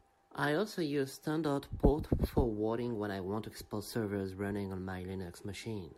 I also use standard port forwarding when I want to expose servers running on my Linux machine.